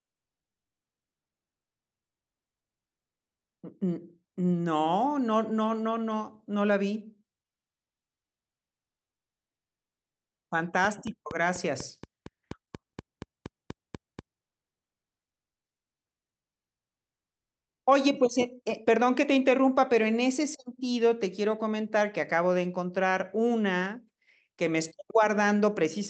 N- No, no, no, no, no, no la vi. Fantástico, gracias. Oye, pues eh, eh, perdón que te interrumpa, pero en ese sentido te quiero comentar que acabo de encontrar una que me estoy guardando